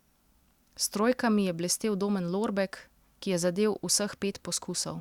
S trojkami je blestel Domen Lorbek, ki je zadel vseh pet poskusov.